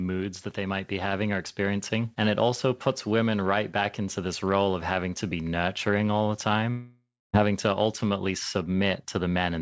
moods that they might be having or experiencing. And it also puts women right back into this role of having to be nurturing all the time having to ultimately submit to the men in